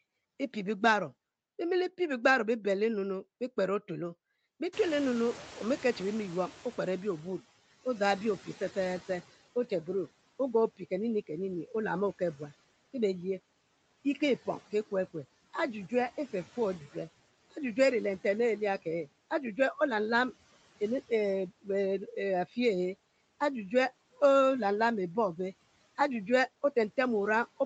e'pie bigburo, e'milipie bigbaro bibel nunu bikper ofuelo omilikel che bemi yuom okper ebi oburi odzang bie ofie ste ste ste oburo oguo pie kenini kenini olamo oke buan, ki be lie kipong ki kuel kue, ajujue e'fufu ajujue, ajujue e'ri le ntem e'lia ki e’ ajujue olam lam e e e afi ahe, ajujue olam lam bibo e'be, ajujue otem tem wurang